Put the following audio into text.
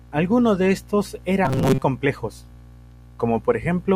Alguno de estos eran muy complejos, como por ejemplo